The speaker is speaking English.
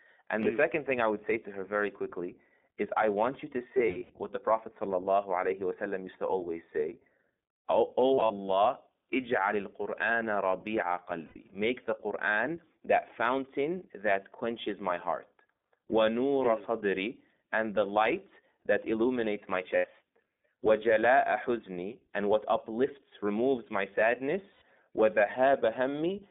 And mm. the hmm. second thing I would say to her very quickly is I want you to say what the Prophet ﷺ used to always say, Oh, oh Allah, اجعل القرآن ربيع قلبي. Make the Quran that fountain that quenches my heart. وَنُورَ mm. صَدْرِي And the light that illuminates my chest. وَجَلَاءَ حُزْنِي And what uplifts, removes my sadness behind me,